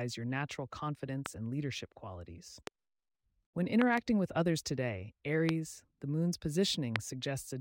your natural confidence and leadership qualities. When interacting with others today, Aries, the moon's positioning suggests a